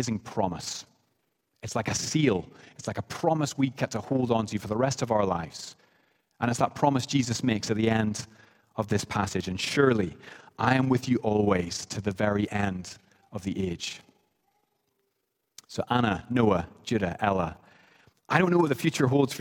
promise. It's like a seal, it's like a promise we get to hold on to for the rest of our lives. And it's that promise Jesus makes at the end of this passage. And surely I am with you always to the very end of the age. So, Anna, Noah, Judah, Ella, I don't know what the future holds for